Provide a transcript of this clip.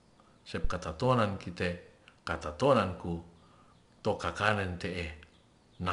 Sepkatatonan kite katatonanku to kakanen te'e